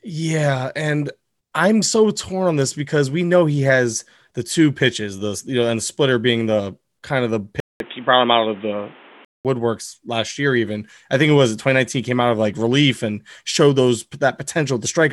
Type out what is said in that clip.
Yeah, and I'm so torn on this because we know he has – the two pitches, the you know, and the splitter being the kind of the pitch that brought him out of the woodworks last year. Even I think it was 2019 came out of like relief and showed those that potential, the strikeout